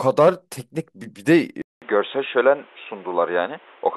kadar teknik bir bir de e, görsel şölen sundular yani. O